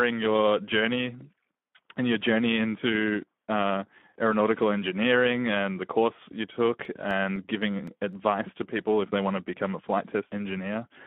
your journey and your journey into uh, aeronautical engineering and the course you took and giving advice to people if they want to become a flight test engineer.